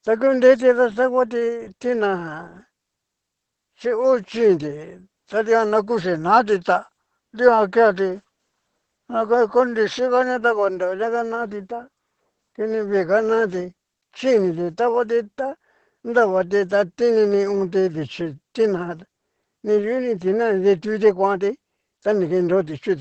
ta kureti daxakuati tina jan chi o chinti ta dikuan na kuchi nati ta dikan keti na konrui xikanio ta konreo ña ganati tá kini vii nganati chiniti tabati ta nravati ta tin ninionti dichí tina ni yuni tina ni tituti kuanti tani kenro tichutu.